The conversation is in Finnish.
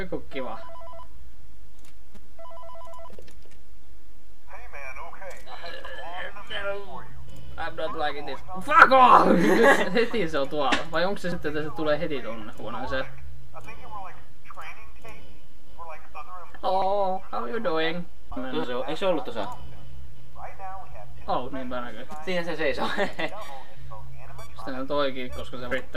ku kiva. Hey man, okay. I'm not liking this. Fuck off! heti se on tuolla. Vai onko se sitten, että se tulee heti tonne huoneeseen? Oh, how you doing? Tunnemme. Tuossa se on. Eikö se ollut tuossa? Oh, niin päälläkö. Siinä se seisoo. Sitten on toikin, koska se yrittää